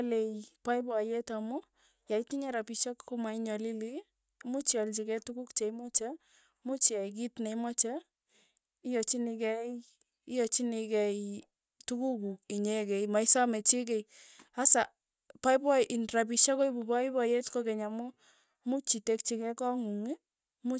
kwalei poipoyet amu yaitinye rapishek komainyalili muuch ialchikei tukuk che imache. much iai kiit neimache, iachinikei iachinikei tukuk kuk inyekei, maisame chii kei, sasa paipa in rapishek koipi papayet kokeny amu much itekchi kei koong'ung. much